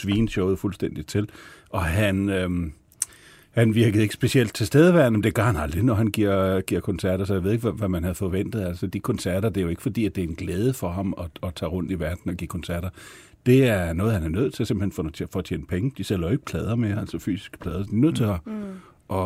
svine showet fuldstændig til. Og han... Øh, han virkede ikke specielt tilstedeværende, men det gør han aldrig, når han giver, giver koncerter, så jeg ved ikke, hvad, hvad man havde forventet. Altså, de koncerter, det er jo ikke fordi, at det er en glæde for ham at, at tage rundt i verden og give koncerter. Det er noget, han er nødt til simpelthen for, for at tjene penge. De sælger jo ikke plader mere, altså fysiske plader. De er nødt til at, mm